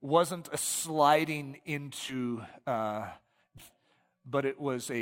wasn't a sliding into uh, but it was a